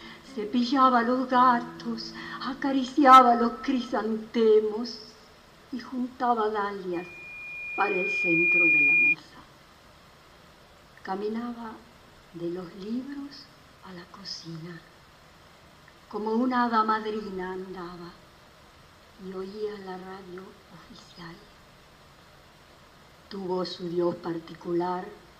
cepillaba los gatos, acariciaba los crisantemos y juntaba dalias para el centro de la mesa. Caminaba de los libros a la cocina, como una hada madrina andaba y oía la radio oficial tuvo su Dios particular